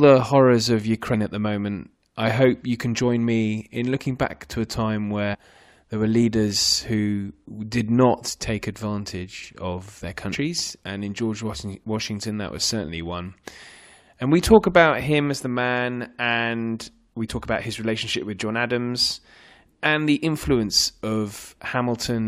the horrors of Ukraine at the moment, I hope you can join me in looking back to a time where there were leaders who did not take advantage of their countries. And in George Washington, that was certainly one. And we talk about him as the man, and we talk about his relationship with John Adams and the influence of Hamilton